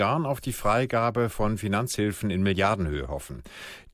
auf die Freigabe von Finanzhilfen in Milliardenhöhe hoffen.